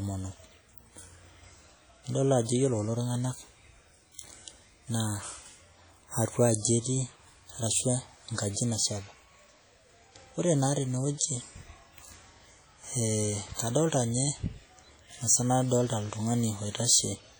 intomonok. Idol ajo ore kulo tungana atia aji etii ashu ankaji nasheta. Ore naa teneweji kadolita ninye ashu nadolita oltungani oitashe